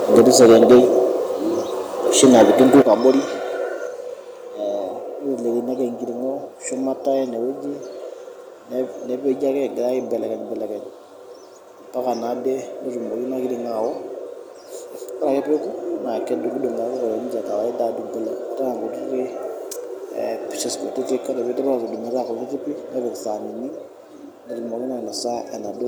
inkuti sekenke, oshi napiki inkuk abori ee, nitelekini ake enkiring'o shumata ene weji nepiki egirai naake aibelekeny belekeny, ampaka naade netumoki ina kiring'o aao, ore ake peeoku naa kedung'udung' ake duo kawaida adung' meeta kutiti ee cs[pieces]cs kutiti kore piidip aatudung' meeta pieces kutiti pii nepik isaanini netumoki naa ainosa enaduo